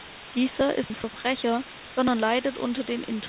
Dieser ist Verbrecher, sondern leidet unter den